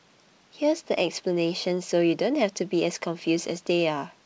here's the explanation so you don't have to be as confused as they are